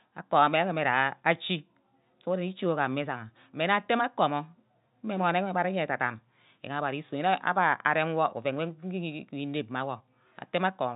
atoi mme-ja achi sughuren ishi wor ka eme usuha, mmene atte mme akomor mme amon abbe arear edan-dan, irere agba ari sunw arem wor ovem wor gigi inep mma awor atte mme akoma